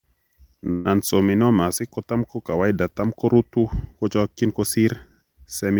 Nonseminomas kotam kokawaida tam koruutu kochokyin kosir